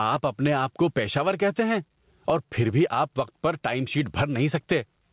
آپ اپنے آپ کو پیشہ ور کہتے ہیں اور پھر بھی آپ وقت پر ٹائم شیٹ بھر نہیں سکتے۔